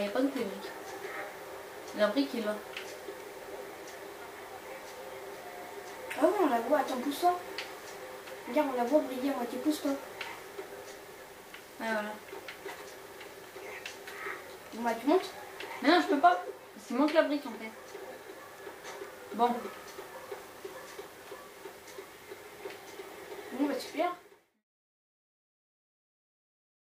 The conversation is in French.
y pas de la brique est là. Ah ouais, on la voit. Attends, pousse-toi. Regarde, on la voit briller à moitié. Pousse-toi. Ah voilà. Bon bah tu montes. Mais non, je peux pas. qu'il manque la brique en fait. Bon. Bon bah super. Hmm. Super ce jeu. Hmm.